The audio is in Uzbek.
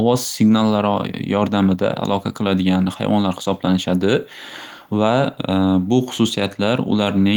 ovoz signallari yordamida aloqa qiladigan hayvonlar hisoblanishadi va bu xususiyatlar ularning